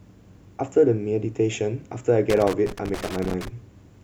after the meditation after I get out of it I make up my mind